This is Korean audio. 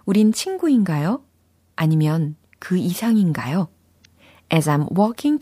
우린 친구인가요? 아니면 그 이상인가요? As I'm walking